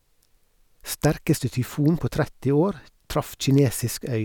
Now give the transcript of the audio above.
Sterkeste tyfon på 30 år traff kinesisk øy